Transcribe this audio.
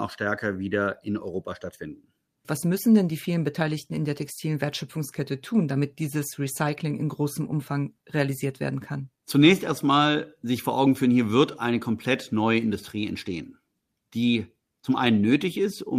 auch stärker wieder in Europa stattfinden. Was müssen denn die vielen Beteiligten in der textilen Wertschöpfungskette tun, damit dieses Recycling in großem Umfang realisiert werden kann? Zunächst erstmal sich vor Augen führen, hier wird eine komplett neue Industrie entstehen, die zum einen nötig ist,